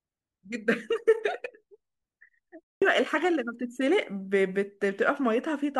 جدا ايوه الحاجه اللي ما بتتسلق ب- بت- بتبقى في ميتها في